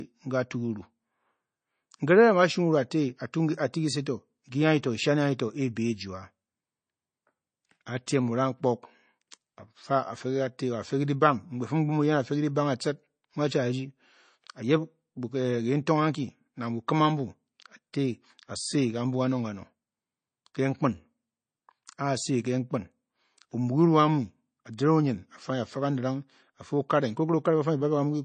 nke a tuu kiru. nkere a mung a-shung kiru ǎtě, ạ te̱ ki sě to noi anyi to. eshian anyi to e-bi ejua A-tiem burang kpog a-fa. a-fe ge ka te or a-fe ke di bang a-fum mgboo miyen a-fe ke dibang a-tcid, mbuu a-chi a-rdi. a-yib kentong anki. na bukim ambu a-te a-sè. Kamjau kanong kanong, ke nkpin, a-se ke nkip omu kiru amu a-dírè onyin a-fe anyi a-fe ka niring a-fe okare. nkere okre okare ba fuam e-bibe ka mmu gi